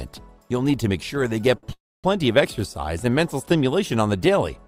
You'll need to make sure they get plenty of exercise and mental stimulation on the daily,